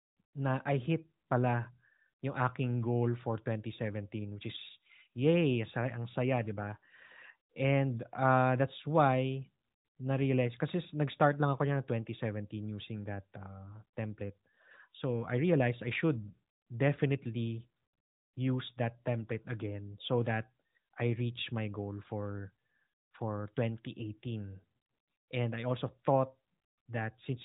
na I hit pala yung aking goal for 2017 which is yay, ang saya, 'di ba? And uh, that's why na-realize kasi nag-start lang ako niya ng 2017 using that uh, template. So I realized I should definitely use that template again so that I reach my goal for for 2018. And I also thought that since